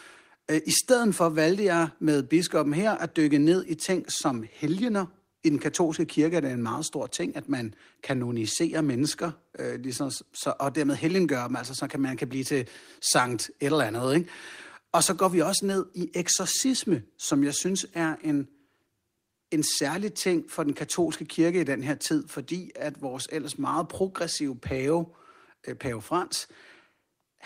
Øh, I stedet for valgte jeg med biskoppen her at dykke ned i ting som helgener. I den katolske kirke er det en meget stor ting, at man kanoniserer mennesker, øh, ligesom, så, og dermed helgengøre dem, altså så kan man kan blive til sankt et eller andet. Ikke? Og så går vi også ned i eksorcisme, som jeg synes er en, en særlig ting for den katolske kirke i den her tid, fordi at vores ellers meget progressive pave, øh, pave Frans,